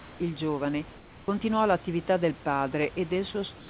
il Giovane continuò l'attività del padre e del suo